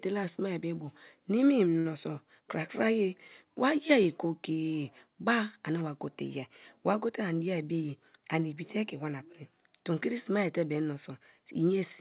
etela sme be bo niniic minisco krakra ye wa ye go-go-e ba ani wa go te ye wa go te an ye be ye ani ibi te be mini